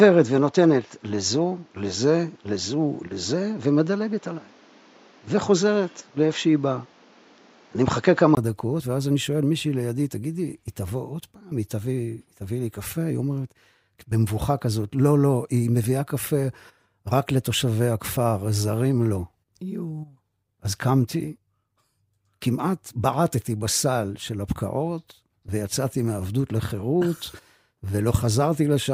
עוברת ונותנת לזו, לזה, לזו, לזה, ומדלגת עליי. וחוזרת לאיפה שהיא באה. אני מחכה כמה דקות, ואז אני שואל מישהי לידי, תגידי, היא תבוא עוד פעם? היא תביא, היא תביא לי קפה? היא אומרת, במבוכה כזאת, לא, לא, היא מביאה קפה רק לתושבי הכפר, זרים לו. לא. יו. אז קמתי, כמעט בעטתי בסל של הבקעות, ויצאתי מעבדות לחירות, ולא חזרתי לשם,